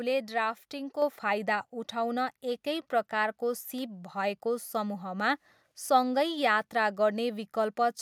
ड्राफ्टिङको फाइदा उठाउन एकैप्रकारको सिप भएको समूहमा सँगै यात्रा गर्ने विकल्प